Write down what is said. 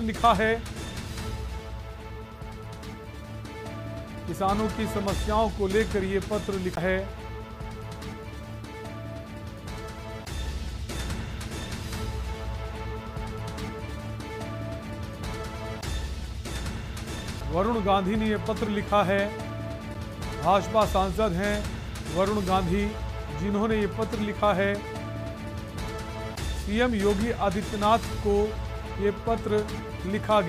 लिखा है किसानों की समस्याओं को लेकर यह पत्र लिखा है वरुण गांधी ने यह पत्र लिखा है भाजपा सांसद हैं वरुण गांधी जिन्होंने ये पत्र लिखा है सीएम योगी आदित्यनाथ को ये पत्र लिखा